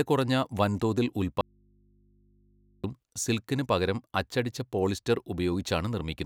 വിലകുറഞ്ഞ വൻതോതിൽ ഉൽപ്പാദിപ്പിക്കുന്ന സിൽക്കിന് പകരം അച്ചടിച്ച പോളിസ്റ്റർ ഉപയോഗിച്ചാണ് നിർമ്മിക്കുന്നത്.